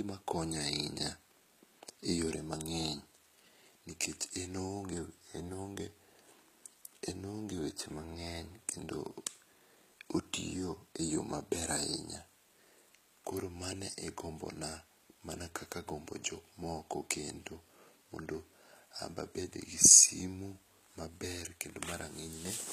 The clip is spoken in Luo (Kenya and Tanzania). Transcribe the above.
ma konyo ahinya e yore mang'eny nikech en oonge, en oonge weche mang'eny kendo otiyo e yo ma ber ahinya. Koro mano e gombo na mana kaka agombo gomb jo moko kendo mondo an be abede gi simo maber kendo ma rang'iny ne